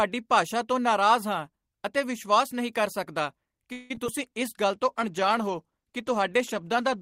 ਤੁਹਾਡੀ ਭਾਸ਼ਾ ਤੋਂ ਨਾਰਾਜ਼ ਹਾਂ ਅਤੇ ਵਿਸ਼ਵਾਸ ਨਹੀਂ ਕਰ ਸਕਦਾ ਕਿ ਤੁਸੀਂ ਇਸ ਗੱਲ ਤੋਂ ਅਣਜਾਣ ਹੋ ਕਿ ਤੁਹਾਡੇ ਸ਼ਬਦਾਂ ਦਾ